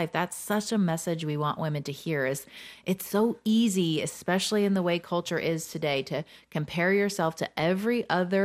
life that's such a message we want women to hear is it's so easy especially in the way culture is today to compare yourself to every other